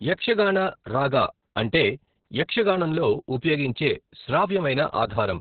యక్షగాన రాగ అంటే యక్షగానంలో ఉపయోగించే శ్రావ్యమైన ఆధారం.